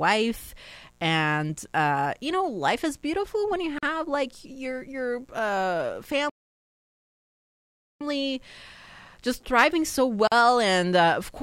wife, and uh, you know life is beautiful when you have like your your uh, family just thriving so well and uh, of